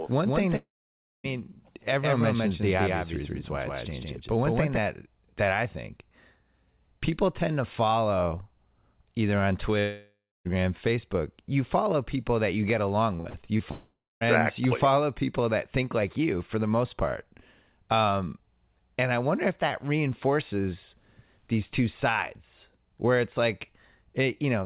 one, one thing mean, everyone mentions the obvious reasons why it's changed it, but one thing that that I think people tend to follow either on Twitter, Instagram, Facebook, you follow people that you get along with. You follow friends. You follow people that think like you for the most part. Um, and I wonder if that reinforces these two sides where it's like, it, you know,